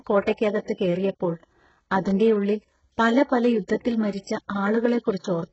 കോട്ടയ്ക്കകത്ത് കേറിയപ്പോൾ അതിന്‍റെയുള്ളിൽ പല പല യുദ്ധത്തിൽ മരിച്ച ആളുകളെക്കുറിച്ചോർത്ത്